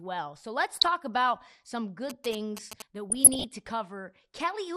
well. So let's talk about some good things that we need to cover. Kelly